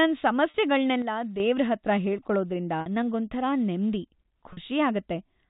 ನನ್ ಸಮಸ್ಯೆಗಳ್ನೆಲ್ಲ ದೇವ್ರ್‌ ಹತ್ರ ಹೇಳ್ಕೊಳೋದ್ರಿಂದ ನಂಗೊಂಥರ ನೆಮ್ದಿ, ಖುಷಿ ಆಗತ್ತೆ,